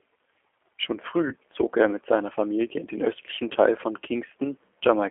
Schon früh zog er mit seiner Familie in den östlichen Teil von Kingston, Jamaika.